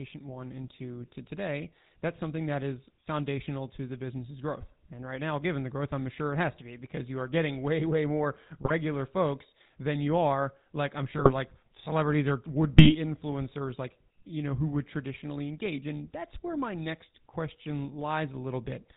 patient one and two to today, that's something that is foundational to the business's growth. And right now, given the growth, I'm sure it has to be because you are getting way, way more regular folks than you are, like I'm sure, like celebrities or would be influencers, like, you know, who would traditionally engage. And that's where my next question lies a little bit